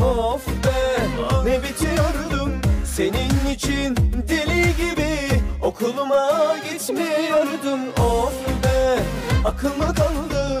Ne bitiyordum senin için deli gibi Okuluma gitmiyordum of be Akıl kaldı